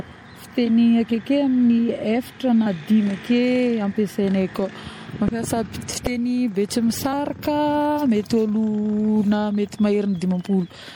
fitegny akeke amin'ny eftra na dimy ake no ampiasagnay ,akao mampiasa fitegny betsimisaraka mety ôlo na maherin'ny dimampolo